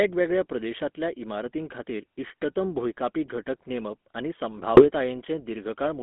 वेगवेगळ्या प्रदेशांतल्या इमारतींखातीर इष्टतम भुंयकांपी घटक नेमप आनी संभाव्यतायेचें दीर्घकाळ